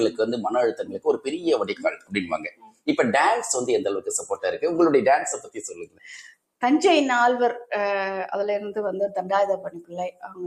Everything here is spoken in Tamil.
வந்து மன அழுத்தங்களுக்கு ஒரு பெரிய வடிகால் அப்படின்வாங்க இப்போ டான்ஸ் வந்து எந்த அளவுக்கு சப்போர்ட்டாக இருக்குது உங்களுடைய டான்ஸை பற்றி சொல்லுங்கள் தஞ்சை நால்வர் அதிலேருந்து வந்து பணி பிள்ளை அவங்க